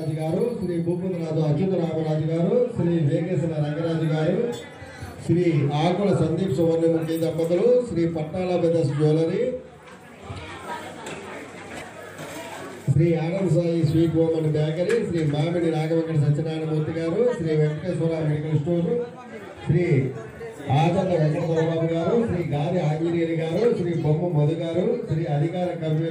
గారు శ్రీ భూపతిరాజు అచ్యుత రామరాజు గారు శ్రీ వేంకటేశ్వర రంగరాజు గారు శ్రీ ఆకుల సందీప్ సువర్ణమూర్తి దంపతులు Shri Patnala brothers jewellery Shri Anand Sai sweet home and bakery Shri Mamidi రాఘవంకట సత్యనారాయణమూర్తి గారు శ్రీ వెంకటేశ్వర మెడికల్ స్టోర్ శ్రీ ఆచరణ వెంకటరాబు గారు శ్రీ గారి ఆంజనేయులు గారు శ్రీ బొమ్మ మధు గారు శ్రీ అధికార